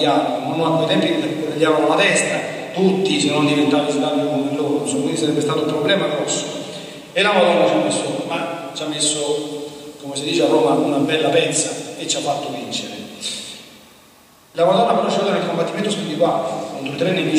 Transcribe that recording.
dialogo, non a quei tempi che tagliavano la testa, tutti se non diventavano islamici come loro, insomma, quindi sarebbe stato un problema grosso. E la Madonna ci ha messo, ma ci ha messo, come si dice a Roma, una bella pezza e ci ha fatto vincere. La Madonna però ci nel combattimento spirituale contro tre nemici